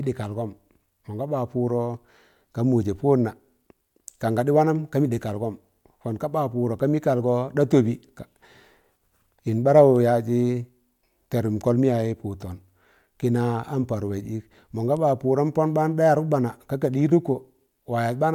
ɗị kalgọm, mọn ga ba pụụdọ ka mụje pụụdna, kan ga ɗị wanam ka mị dị kalgọm pọn ka ba pụụdọ ka mị kalgọ ɗa tọbị, yịn barawụ yaajị tenum kọl mịyewaị pụụd tọn. Kịna an paar waịz ịk, mọ ga ba pụụrọm pọn baan da yarụk bana ka ka ɗịrụkkọ, wa yaz banam,